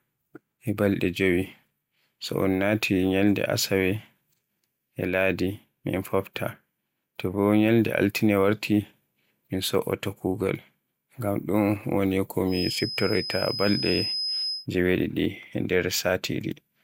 e balɗe jowi, so in naati ñyalde asawe e ladi mi fofta. To bo altine warti mi so'oto kuugal. Ngam ɗum woni ko mi siftoroyta e balɗe jeweɗiɗi e nder satire.